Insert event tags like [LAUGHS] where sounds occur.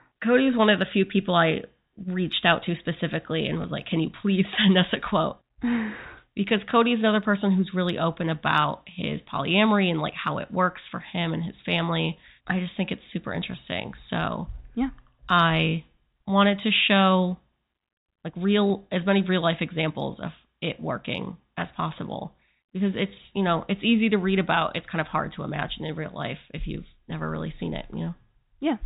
cody is one of the few people i reached out to specifically and was like can you please [LAUGHS] send us a quote [LAUGHS] because Cody's another person who's really open about his polyamory and like how it works for him and his family. I just think it's super interesting. So, yeah. I wanted to show like real as many real life examples of it working as possible because it's, you know, it's easy to read about, it's kind of hard to imagine in real life if you've never really seen it, you know. Yeah,